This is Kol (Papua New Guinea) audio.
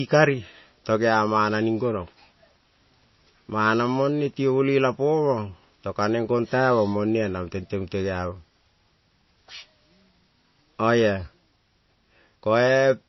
kari muta gea mana ning gonong, mane mone ti-io bolela po-mang tong kaneng gonta mang mone-a na tente mute gea mong, oia ko-e